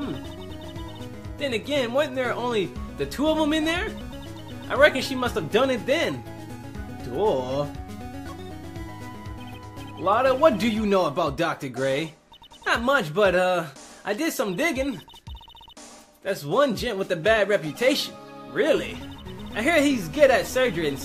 hmm. Then again, wasn't there only the two of them in there? I reckon she must have done it then. Duh. Lotta, what do you know about Dr. Grey? Not much, but uh, I did some digging. That's one gent with a bad reputation. Really? I hear he's good at surgery and